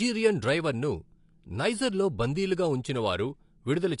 Algerian డ్రైవర్ను నైజర్లో బందీలుగా ఉంచినవారు విడుదల